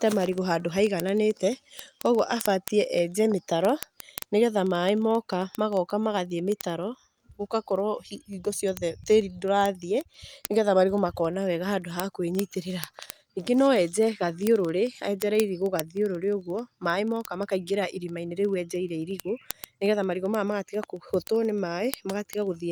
marigũ handũ haigananĩte, kũgũo abatiĩ enje mĩtaro nĩgetha maĩ moka, magoka magathiĩ mĩtaro gũgakorwo hingo ciothe tĩri ndũrathiĩ nĩgetha marigũ makona wega handũ ha kwĩnyitĩrĩra. Ningĩ no enje gathiũrũrĩ, enjere marigũ gathiũrũrĩ ũguo, maĩ moka makaingĩra irima-inĩ rĩu enjeire irigũ nĩgetha marigũ maya magatiga kũhotwo nĩ maĩ magatiga gũthiĩ